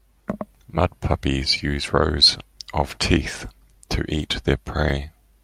Mudpuppies use rows of teeth to eat their prey.